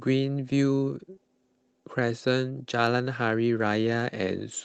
Greenview Crescent Jalan Hari Raya and